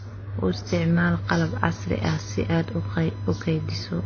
U isticmaal qalab casri ah si aad u kaydiso.